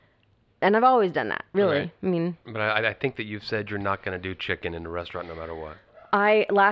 And I've always done that, really. Right. I mean, but I, I think that you've said you're not going to do chicken in a restaurant no matter what. I last